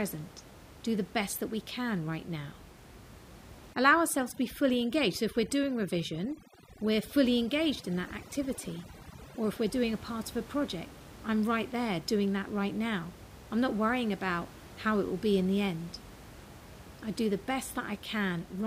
present, do the best that we can right now. Allow ourselves to be fully engaged. So if we're doing revision, we're fully engaged in that activity. Or if we're doing a part of a project, I'm right there doing that right now. I'm not worrying about how it will be in the end. I do the best that I can